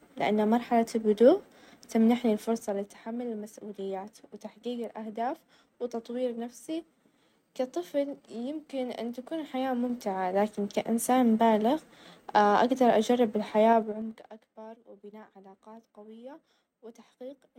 لأن الرحلة مع الشريك يمنحك فرصة لتعزيز العلاقات، وتقوية الروابط، يعني يمدينا مشاركة لحظات خاصة معًا ،استكشف مكان جديد كفريق، بينما الرحلات مع الأصدقاء ممتعة، لكن الوقت مع الشريك -يكو- يكون له طبع أعمق ،وأكثر حميمة.